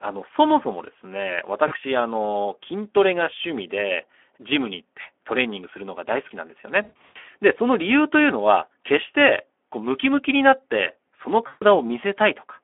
あの、そもそもですね、私、あの、筋トレが趣味で、ジムに行ってトレーニングするのが大好きなんですよね。で、その理由というのは、決して、こう、ムキムキになって、その体を見せたいとか、